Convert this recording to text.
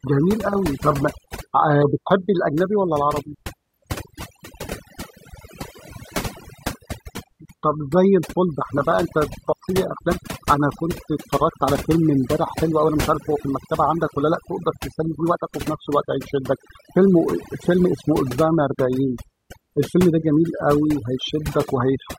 جميل قوي طب ما- آه، بتحبي الاجنبي ولا العربي طب زي الفل ده احنا بقى انت بتوصي لي افلام انا كنت اتفرجت على فيلم امبارح حلو قوي انا مش عارف هو في المكتبه عندك ولا لا تقدر تسلي بيه وقتك وفي نفس الوقت هيشدك فيلم فيلم اسمه اكزام 40 الفيلم ده جميل قوي وهيشدك وهيحطك